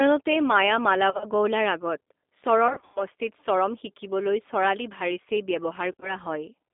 সাধাৰণতে মায়ামালাৱাগওলা ৰাগত, স্বৰৰ সমষ্টিত স্বৰম শিকিবলৈ চৰালি ভাৰিচেই ব্যৱহাৰ কৰা হয়।